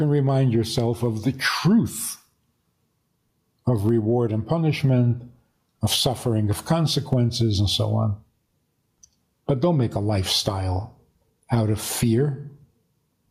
remind yourself of the truth of reward and punishment, of suffering, of consequences, and so on. But don't make a lifestyle out of fear.